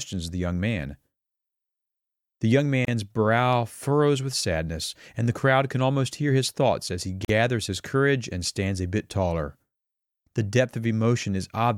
questions the young man. The young man's brow furrows with sadness, and the crowd can almost hear his thoughts as he gathers his courage and stands a bit taller. The depth of emotion is